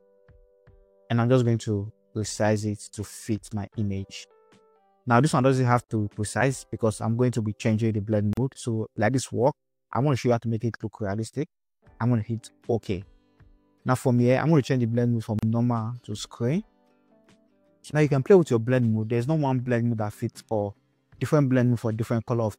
And I'm just going to resize it to fit my image. Now this one doesn't have to be precise because I'm going to be changing the blend mode. So let this work. I want to show you how to make it look realistic. I'm going to hit OK. Now from here, eh, I'm going to change the blend mode from normal to screen. Now you can play with your blend mode. There's no one blend mode that fits all. Different blend mode for different color of